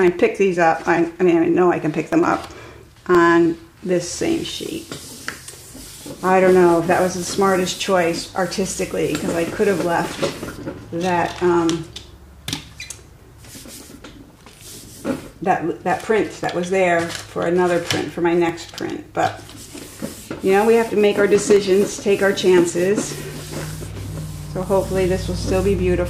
and pick these up. I, I mean, I know I can pick them up on this same sheet. I don't know if that was the smartest choice artistically because I could have left that um, that that print that was there for another print for my next print. But you know, we have to make our decisions, take our chances. So hopefully this will still be beautiful,